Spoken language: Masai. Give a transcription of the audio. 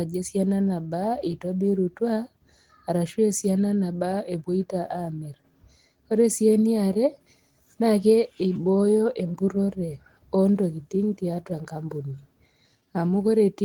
ajo esiana nabaa itobirutua arashu esiana nabaa epoito amirr. Ore si eneiare naa imbooyo empurore oontokitin tiatua enkampuni, amu ore itii